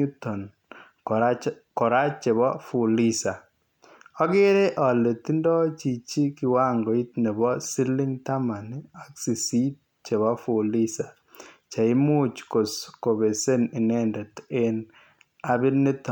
yuton koraa chebo fuliza okere ole tindo chichi kiwangoit nebo silintaman ak sisit chebo fuliza cheimuch kobesen inendet en apiniton